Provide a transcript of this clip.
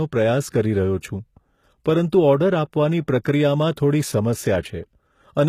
પ્રયાસ કરી રહ્યો છું, પરંતુ ઓર્ડર આપવાની પ્રક્રિયામાં થોડી સમસ્યા છે,